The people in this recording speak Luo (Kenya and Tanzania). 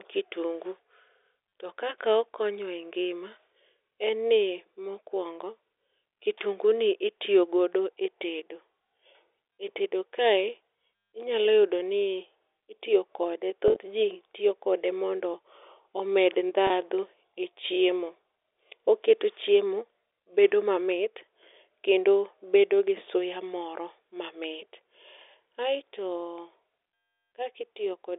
kitungu to kaka okonyo e ngima en ni mokwongo kitunguni itiyo godo e tedo,e tedo kae inyalo yudo ni itiyo kode, thoth ji tiyo kode mondo omed ndhadhu e chiemo, oketo chiemo bedo mamit kendo bedo gi suya moro mamit. aeto kaka itiyo kode